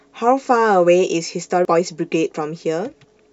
How Far away IS Historic Boys' Brigade from here